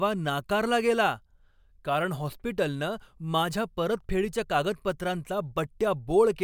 नाकारला गेला, कारण हॉस्पिटलनं माझ्या परतफेडीच्या कागदपत्रांचा बट्ट्याबोळ